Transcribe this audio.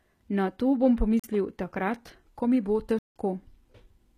Na to bom pomislil takrat, ko mi bo težko.